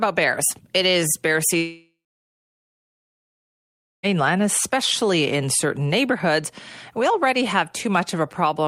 about bears. It is bear season mainland, especially in certain neighborhoods. We already have too much of a problem